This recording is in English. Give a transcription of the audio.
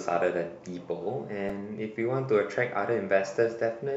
other than people and if you want to attract other investors definitely